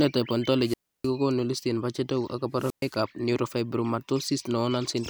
Phenotype ontology kokoonu listini bo chetogu ak ab Neurofibromatosis Noonan syndrome